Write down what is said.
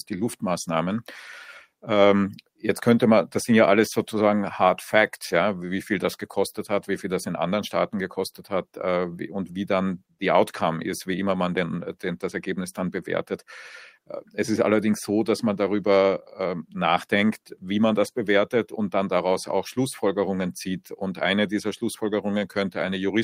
die Luftmaßnahmen. Ähm, jetzt könnte man, das sind ja alles sozusagen Hard Facts, ja, wie viel das gekostet hat, wie viel das in anderen Staaten gekostet hat äh, wie, und wie dann die Outcome ist, wie immer man den, den, das Ergebnis dann bewertet. Äh, es ist allerdings so, dass man darüber äh, nachdenkt, wie man das bewertet und dann daraus auch Schlussfolgerungen zieht. Und eine dieser Schlussfolgerungen könnte eine